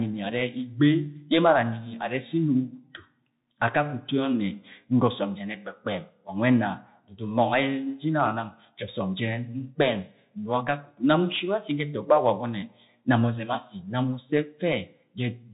ni arẹ igbei yẹ adoro ni, ara anyi ni arẹ Igbei yẹ emo ara anyi ni are si nnugo ga utu, akakẹ utu ọnne ngọ ọsọm jẹn ẹkpẹkpẹm wa nwẹ ẹna dudu mọng ayẹnẹ ni jẹ inanang ja dudu mọng ayẹnẹ ni jẹ inanang ja ọsọm jẹn, nkpẹm nnugo akakẹ utu. nam uship ashi ga etọgbọ Agwagune, nam ọzzẹm ashi, nam ọssẹ nfe, jẹ